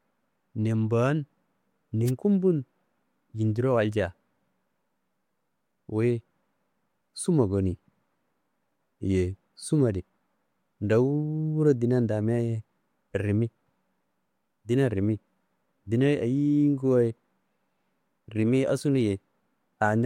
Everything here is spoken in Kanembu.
nunmba n ninkumbu n yindiro walcia wuyi summa goni. Yeyi summadi ndowurodinan damiaye rimi. Dina rimi, dinayi eyinguwayi rimi ye asunuyi ye a